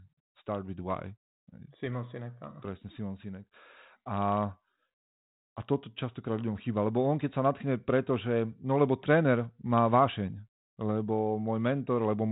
start with why. Simon Sinek, áno. Presne, Simon Sinek. A a toto častokrát ľuďom chýba, lebo on keď sa natchne preto, že no lebo tréner má vášeň, lebo môj mentor, lebo